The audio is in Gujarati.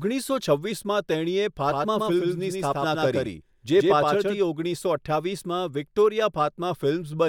ઓગણીસો છવ્વીસમાં, તેણીએ ફાતમા ફિલ્મ્સની સ્થાપના કરી, જે પાછળથી ઓગણીસો અઠ્ઠાવીસમાં વિક્ટોરિયા ફાતમા ફિલ્મ્સ